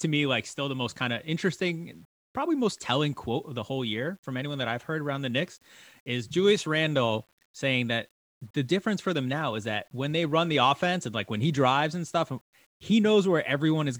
to me like still the most kind of interesting, probably most telling quote of the whole year from anyone that I've heard around the Knicks, is Julius Randle saying that the difference for them now is that when they run the offense and like when he drives and stuff, he knows where everyone is